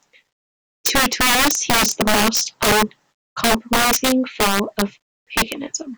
To Rutilius, he is the most uncompromising foe of paganism.